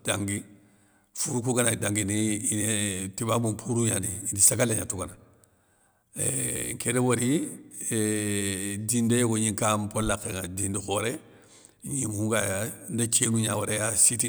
dangui, fourou kou ganagni danguini ine toubabou gnanéy ine sagalé gna tougana, éuuhh nké di wori éuuhh dindé yogo gni nka mpalakhénŋa dinde khoré gnimou ngaya nde thiénou gna woréya assitinté